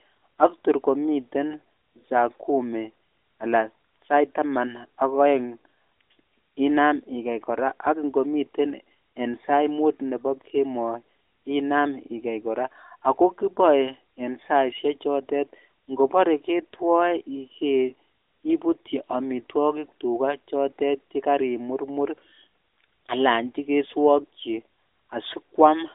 ak tor komiten saa kumi ala sait taman ak oeng inam igei kora ak ingomiten en sait muut nebo kemoi inam igei kora, ako kiboe en saisiek chotet, ingobore ketwo igee ibutyi omitwogik tuga chotet chekarimurmur alan chegeswokyi asikwam